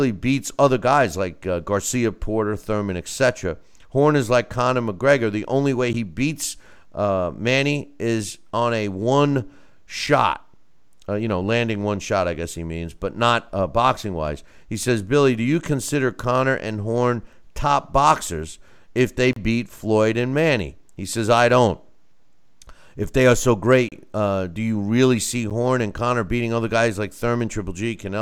he beats other guys like Garcia, Porter, Thurman, etc. Horn is like Conor McGregor. The only way he beats uh, Manny is on a one shot, uh, you know, landing one shot, I guess he means, but not uh, boxing wise. He says, Billy, do you consider Conor and Horn top boxers if they beat Floyd and Manny? He says, I don't. If they are so great, uh, do you really see Horn and Conor beating other guys like Thurman, Triple G, Canelo,